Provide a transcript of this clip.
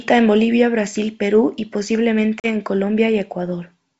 en Bolivia, Brasil, Perú y, posiblemente, en Colombia y Ecuador.